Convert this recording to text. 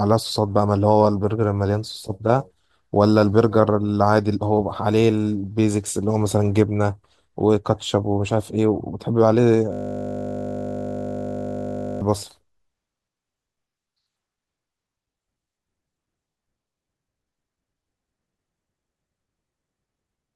عليها صوصات بقى ما اللي هو البرجر المليان صوصات ده ولا البرجر العادي اللي هو عليه البيزكس اللي هو مثلا جبنة وكاتشب ومش عارف ايه وبتحب عليه البصل